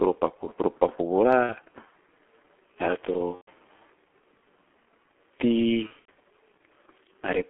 paku vo rara, tei ara